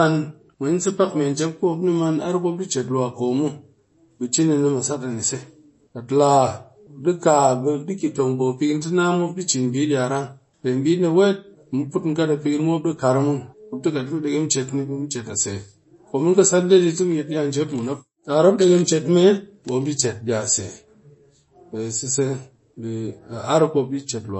mwense pak me njep ku mop maan ar ni ku mop chet luwa ko muw, bɨ chi ni be nimu sat ani se kat la di kaa bi de tong po pighin ti na mop di chin bi ɗi ran pe bi di wet mu put mu kat a pighin mu mop dɨ kar mun, mop ti kat mu deghem chet ni bi mu chet a se kwa mun po sat ni ti mu yet diya njep mu mop pe seise a ar ku mop di chet luwa